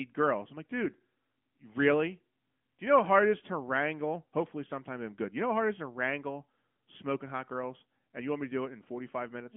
need girls. I'm like, dude, really? Do you know how hard it is to wrangle? Hopefully, sometime I'm good. You know how hard it is to wrangle smoking hot girls, and you want me to do it in 45 minutes?